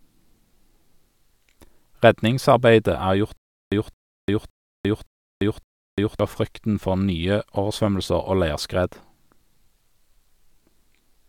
Redningsarbeidet er gjort øker frykten for nye oversvømmelser og leirskred.